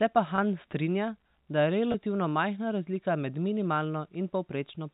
Se pa Han strinja, da je relativno majhna razlika med minimalno in povprečno